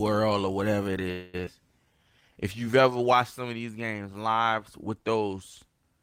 world or whatever it is. If you've ever watched some of these games live with those